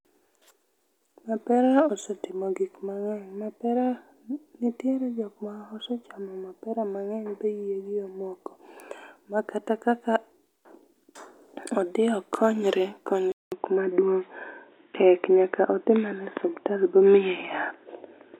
Mapera osetimo gik mangeny. Mapera nitiere jokma osechamo mapera mangeny ma iye gi omoko ma kata kaka odhi okonyre konyruok maduong tek nyaka odhi mana osiptal omiye yath.